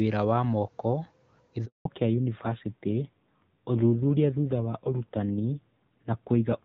wĩra wa moko, gĩthomo kĩa yunivasĩtĩ, ũthuthuria thutha wa ũrutani na Kũgĩa na